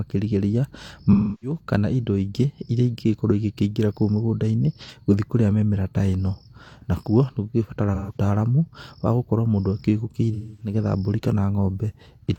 makĩrigĩrĩria kana indo ingĩ iria ingĩgĩkorwo igĩkĩingĩra kũu mũgũnda-inĩ gũthi kũrĩa mĩmera ta ĩno. Nakuo gũkĩbataraga ũtaramu wa gũkorwo mũndũ agĩkĩũĩ gũkĩiriga getha mbũri kana ng'ombe